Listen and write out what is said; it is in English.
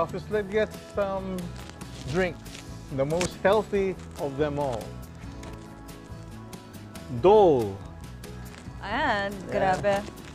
office, let's get some drinks. the most healthy of them all. Dole. Ayan, yeah. grabe.